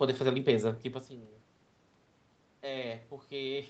poder fazer a limpeza. Tipo assim, é, porque